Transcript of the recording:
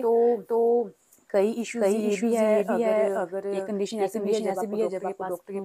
तो कई इश्यूज़ ये भी है अगर एक कंडीशन ऐसी भी है जब आपको डॉक्टर के